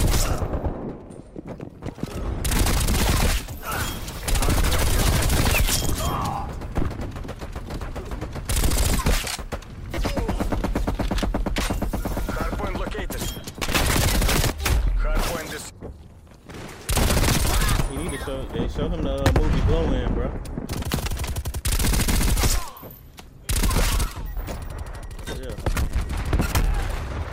nigga show, they him the movie Glow in, bro.